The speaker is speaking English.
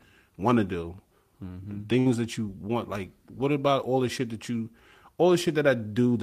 want to do. Mm-hmm. Things that you want. Like, what about all the shit that you, all the shit that I do